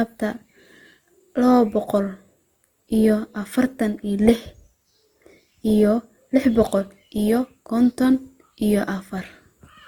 xisaabtan laba boqol iyo afartan lix iyo lix boqol iyo konton iyo afar